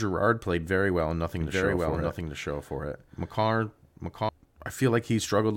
Gerard played very well and nothing to show for it. Makar, I feel like he struggled a